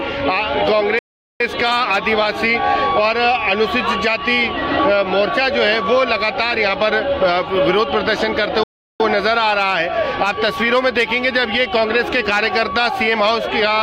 कांग्रेस का आदिवासी और अनुसूचित जाति मोर्चा जो है वो लगातार यहाँ पर विरोध प्रदर्शन करते हुए नजर आ रहा है आप तस्वीरों में देखेंगे जब ये कांग्रेस के कार्यकर्ता सीएम हाउस का